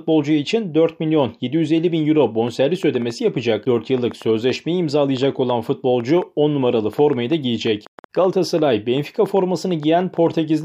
futbolcu için 4 milyon 750 bin euro bonservis ödemesi yapacak. 4 yıllık sözleşmeyi imzalayacak olan futbolcu 10 numaralı formayı da giyecek. Galatasaray, Benfica formasını giyen Portekizli